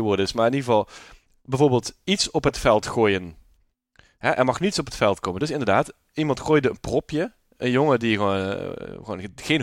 woord is. Maar in ieder geval, bijvoorbeeld iets op het veld gooien Hè, er mag niets op het veld komen. Dus inderdaad, iemand gooide een propje een jongen die gewoon, eh, gewoon geen